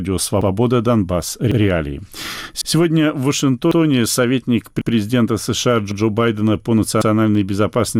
«Радио Свобода. Донбасс. Реалии». Сегодня в Вашингтоне советник президента США Джо Байдена по национальной безопасности